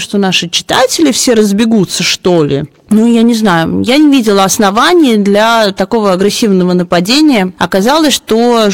что наши читатели все разбегутся, что ли? Ну, я не знаю, я не видела оснований для такого агрессивного нападения. Оказалось, что